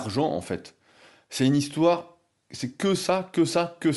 d'argent, en fait. C'est une histoire, c'est que ça, que ça, que